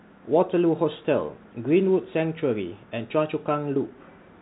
Waterloo Hostel Greenwood Sanctuary and Choa Chu Kang Loop